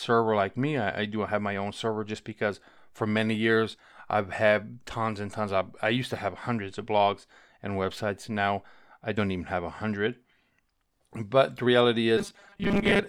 server like me. I, I do have my own server just because for many years I've had tons and tons. Of, I used to have hundreds of blogs and websites. Now I don't even have a hundred. But the reality is, you can get